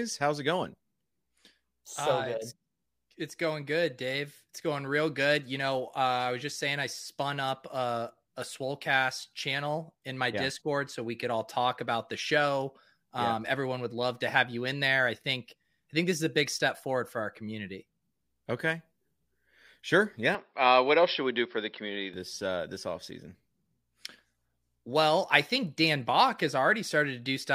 how's it going? So uh, good. It's, it's, going good, Dave. It's going real good. You know, uh, I was just saying I spun up a, a Swolecast channel in my yeah. Discord so we could all talk about the show. Um, yeah. Everyone would love to have you in there. I think I think this is a big step forward for our community. Okay. Sure. Yeah. Uh, what else should we do for the community this uh, this off season? Well, I think Dan Back has already started to do stuff